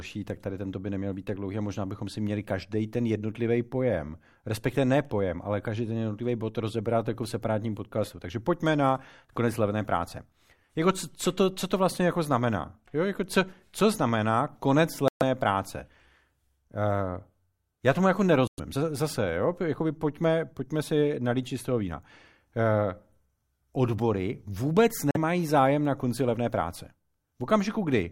delší, tak tady tento by neměl být tak dlouhý a možná bychom si měli každý ten jednotlivý pojem, respektive ne pojem, ale každý ten jednotlivý bod rozebrat jako v separátním podcastu. Takže pojďme na konec levné práce. Jako co, co, to, co to vlastně jako znamená? Jo, jako co, co znamená konec levné práce? Uh, já tomu jako nerozumím. Zase, jo, jakoby pojďme, pojďme si nalít čistého vína. Uh, odbory vůbec nemají zájem na konci levné práce. V okamžiku, kdy